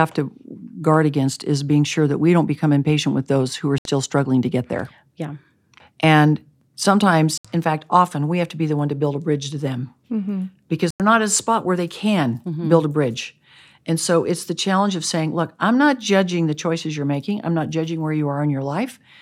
have to guard against is being sure that we don't become impatient with those who are still struggling to get there. Yeah. And sometimes, in fact, often, we have to be the one to build a bridge to them mm-hmm. because not at a spot where they can mm-hmm. build a bridge. And so it's the challenge of saying, look, I'm not judging the choices you're making, I'm not judging where you are in your life.